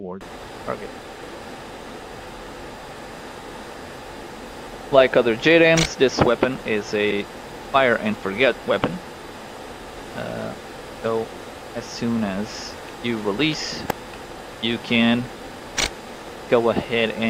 towards target. Like other JDAMs, this weapon is a fire and forget weapon. Uh, so as soon as you release, you can go ahead